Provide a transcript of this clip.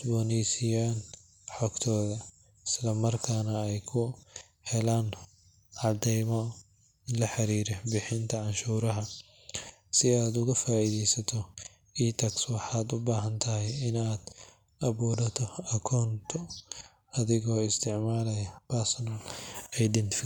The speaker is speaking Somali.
cusboonaysiiyaan xogtooda, islamarkaana ay ku helaan caddaymo la xiriira bixinta canshuuraha. Si aad uga faa’iidaysato iTax, waxaad u baahan tahay in aad abuurato koonto adigoo isticmaalaya Personal Identification